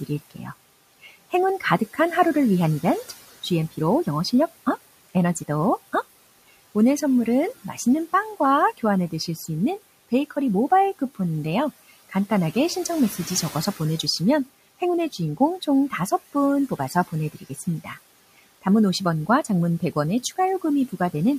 보내드릴게요. 행운 가득한 하루를 위한 이벤트 GMP로 영어 실력 업, 에너지도 업! 오늘 선물은 맛있는 빵과 교환해 드실 수 있는 베이커리 모바일 쿠폰인데요. 간단하게 신청 메시지 적어서 보내주시면 행운의 주인공 총 5분 뽑아서 보내드리겠습니다. 담은 50원과 장문 100원의 추가 요금이 부과되는